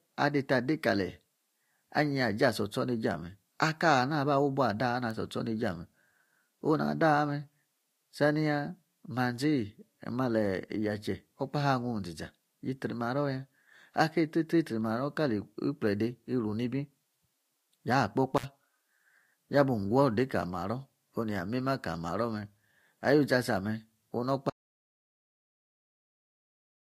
adeta ade kalie anyi aji asor otsoniejie ameh aka ani waba awu ibuo adawa na so otsornejie ameh onu na adawa meh sania, manzie ayi mali yache, Okpahe angun iziza yi tsri maro ya aki tsri tsri maro nikali ikplede iru niibi, ya' kpokpo yabung igwo kali maro meh agu tse ya asameh okpahe